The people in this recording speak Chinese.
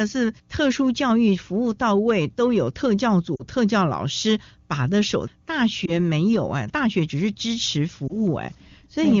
个是特殊教育服务到位，都有特教组、特教老师把的手。大学没有哎，大学只是支持服务哎。所以你